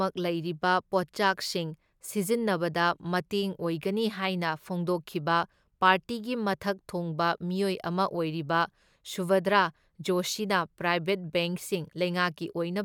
ꯂꯩꯔꯤꯕ ꯄꯣꯠꯆꯥꯛꯁꯤꯡ ꯁꯤꯖꯤꯟꯅꯕꯗ ꯃꯇꯦꯡ ꯑꯣꯏꯒꯅꯤ ꯍꯥꯏꯅ ꯐꯣꯡꯗꯣꯛꯈꯤꯕ ꯄꯥꯔꯇꯤꯒꯤ ꯃꯊꯛ ꯊꯣꯡꯕ ꯃꯤꯑꯣꯏ ꯑꯃ ꯑꯣꯏꯔꯤꯕ ꯁꯨꯚꯗ꯭ꯔ ꯖꯣꯁꯤꯅ ꯄ꯭ꯔꯥꯏꯕꯦꯠ ꯕꯦꯡꯛꯁꯤꯡ ꯂꯩꯉꯥꯛꯀꯤ ꯑꯣꯏꯅꯕ